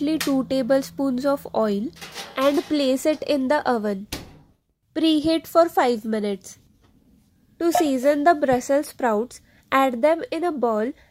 2 tablespoons of oil and place it in the oven. Preheat for 5 minutes. To season the Brussels sprouts, add them in a bowl